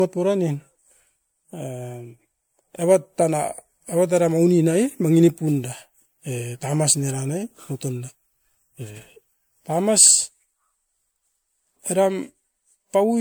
puranin evat tan a, evat era mounin ai e manginip unda. E tamas nerannoi putunda, e tamas eram taui